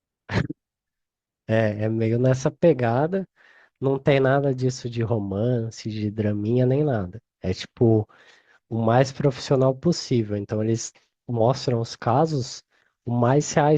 é, é meio nessa pegada. Não tem nada disso de romance, de draminha, nem nada. É tipo o mais profissional possível. Então eles mostram os casos o mais reais